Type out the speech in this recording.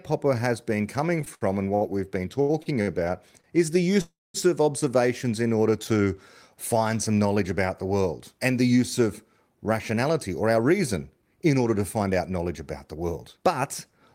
Popper has been coming from and what we've been talking about is the use of observations in order to find some knowledge about the world, and the use of rationality or our reason in order to find out knowledge about the world. But